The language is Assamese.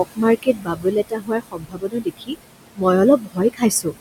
মাৰ্কেট বাবল এটা হোৱাৰ সম্ভাৱনা দেখি মই অলপ ভয় খাইছোঁ।